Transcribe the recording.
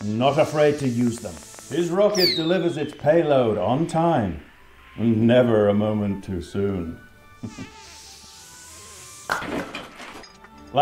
and not afraid to use them. His rocket delivers its payload on time and never a moment too soon.